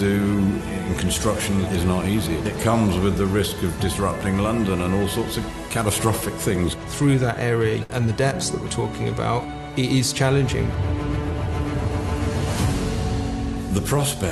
do in construction is not easy. It comes with the risk of disrupting London and all sorts of catastrophic things. Through that area and the depths that we're talking about, it is challenging. The prospect